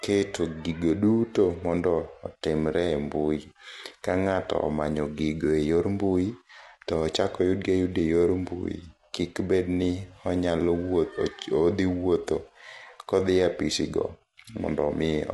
gigo duto mondo otimre e mbui. Kang'ato omanyo gigo e yor mbui to ochak oyud gi ayuda e yor mbui. Kik bed ni onyalo wuotho odhi wuotho kodhie opisi go nimondo omiye